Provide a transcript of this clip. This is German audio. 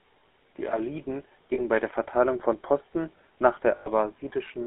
Die Aliden gingen bei der Verteilung von Posten nach der abbasidischen